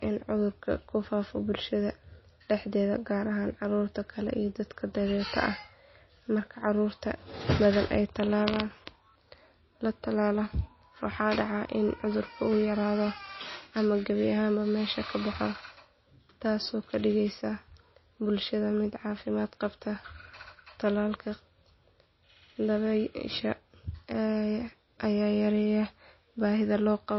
in cudurka uu ku faafo bulshada dhexdeeda gaar ahaan carruurta kale iyo dadka danyarta ah. Marka carruur badan la tallaalo waxaa dhaca in cudurka uu yaraado ama gebi ahaanba meesha ka baxo, taasoo ka dhigaysa bulshada mid caafimaad qabta. Tallalka dabaysha ayaa yareeya baahida loo qabo